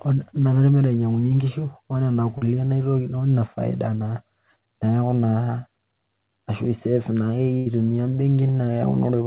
nainyiangunyie inkishu onena efaidia naitoki neeku ashua naa aisafe te benki amu ore